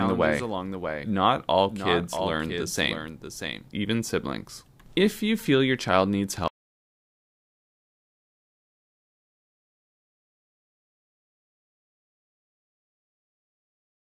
challenges along the way. Not all kids learn the same, even siblings. If you feel your child needs help,